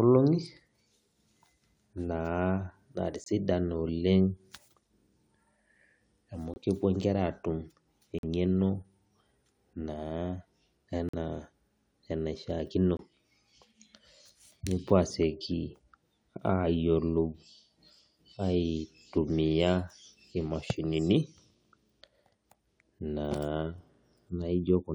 olong'i naa natisidana oleng amu kepuo inkera atum eng'eno naa enaa enaishiakino nepuo asieki ayiolou aitumiyia imashinini naa naijio